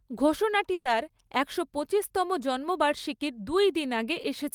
ঘোষণাটি তার একশো পঁচিশতম জন্মবার্ষিকীর দুই দিন আগে এসেছিল।